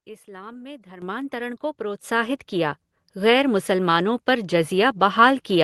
इस्लाम में धर्मांतरण को प्रोत्साहित किया, गैर मुसलमानों पर जज़िया बहाल किया